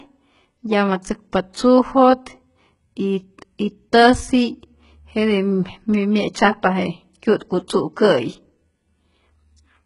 yamatzäkpa tzujot y y täjsi' jete' mi mi mye'tzyajpa ku'tku tzu'kä'yi.